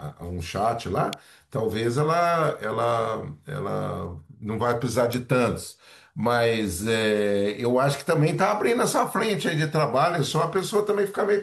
a- a um chat lá, talvez ela, ela, ela não vai precisar de tantos. Mas é, eu acho que também está abrindo essa frente aí de trabalho, é só a pessoa também ficar meio